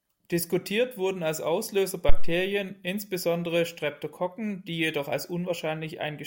Diskutiert wurden als Auslöser Bakterien, insbesondere Streptokokken, die jedoch als unwahrscheinlich